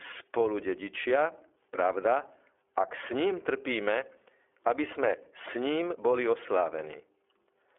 spolu dedičia, pravda, ak s ním trpíme, aby sme s ním boli oslávení.